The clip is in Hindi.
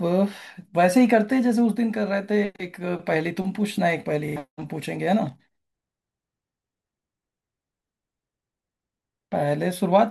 वैसे ही करते हैं जैसे उस दिन कर रहे थे एक पहेली तुम पूछना एक पहेली हम पूछेंगे है ना पहले शुरुआत